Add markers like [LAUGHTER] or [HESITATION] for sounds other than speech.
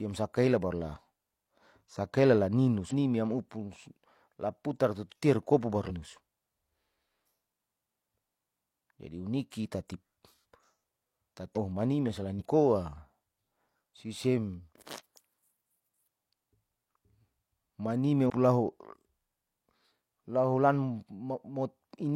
sakaela baru, sakela laninus manimyam upus laputar tuterkobu bru ininus, jadi uniki tati [HESITATION] jadi oh manimya salain koa [NOISE] manimyam upu laho, laholan mao